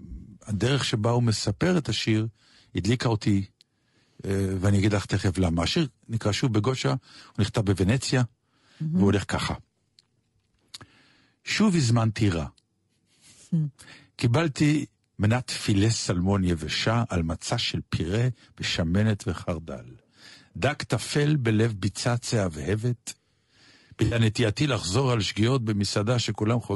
הדרך שבה הוא מספר את השיר הדליקה אותי, אה, ואני אגיד לך תכף למה. השיר נקרא שוב בגוצ'ה, הוא נכתב בוונציה, mm-hmm. והוא הולך ככה. שוב הזמנתי רע. קיבלתי מנת פילה סלמון יבשה על מצע של פירה בשמנת וחרדל. דק טפל בלב ביצה צהבהבת. בגלל נטייתי לחזור על שגיאות במסעדה שכולם